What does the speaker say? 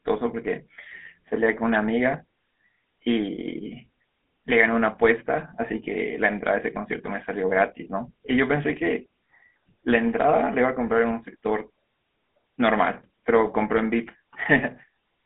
chistoso porque salía con una amiga y le gané una apuesta, así que la entrada a ese concierto me salió gratis, ¿no? Y yo pensé que... La entrada le iba a comprar en un sector normal, pero compró en VIP,